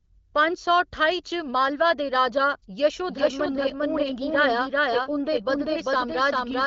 पंज सौ ठाई च मालवा दे राजा यशोधर्मन ने हूणें गी र्‌हाया ते उं'दे बधदे सामराज गी